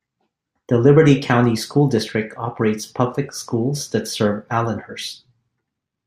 The Liberty County School District operates public schools that serve Allenhurst.